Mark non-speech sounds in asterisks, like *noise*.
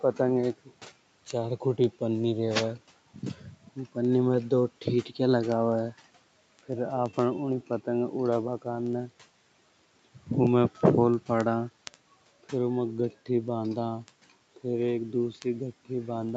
पतंग एक चार खूंटी पन्नी रेवे । *unintelligible* फेर आपन उनिये पतंग ये उड़ा बा करने उमे पोल पाडा। फेर उमें गट्टी बांधा और एक दूसरी गट्टी बांधा